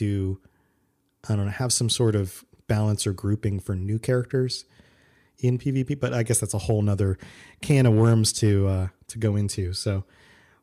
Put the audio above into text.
to I don't know, have some sort of balance or grouping for new characters in PvP. But I guess that's a whole nother can of worms to uh, to go into. So